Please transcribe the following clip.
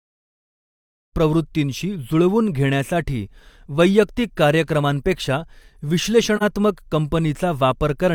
तपशीलवार उद्योग प्रवृत्तींशी जुळवून घेण्यासाठी वैयक्तिक कार्यक्रमांपेक्षा विश्लेषणात्मक कंपनीचा वापर